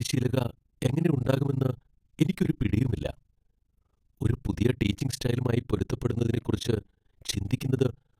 പരിശീലക എങ്ങനെ ഉണ്ടാകുമെന്ന് എനിക്ക് ഒരു പിടിയുമില്ല . ഒരു പുതിയ ടീച്ചിങ് സ്റ്റൈലുമായി പൊരുത്തപ്പെടുന്നതിനെക്കുറിച്ച് ചിന്തിക്കുന്നത്